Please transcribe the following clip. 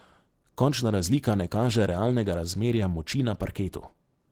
Končna razlika ne kaže realnega razmerja moči na parketu.